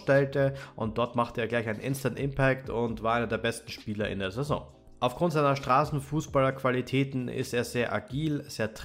herausstellte und dort machte er gleich einen Instant Impact und war einer der besten Spieler in der Saison. Aufgrund seiner Straßenfußballerqualitäten ist er sehr agil, sehr